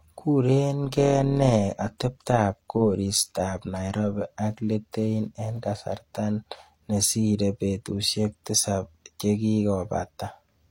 Kuren gee nee ateptap koristap Nairobi ak Litein eng' kasarta ne sire petusiek tisap chegigobata